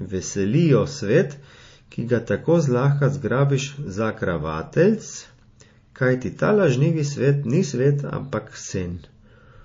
Veseli jo svet, ki ga tako zlahka zgrabiš za kravateljc, kajti ta lažnivi svet ni svet, ampak sen.